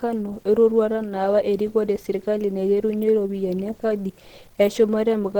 enkanu erotuata naawa erikore esirkali naiterunye iropiyiani e kodi eshumata e mukate